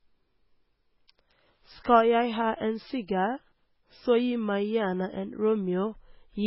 Skal jeg ha en sigar så gi meg gjerne en "Romeo